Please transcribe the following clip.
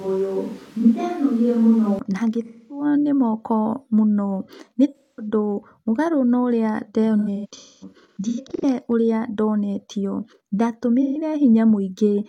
ũyũ, nĩndanogire mũno, na ngĩturwo nĩ moko mũno, nĩtondũ, mũgarũ na ũrũa ndonetio, ndiekire ũrĩa ndonetio, ndatũmĩrire hinya mũingĩ,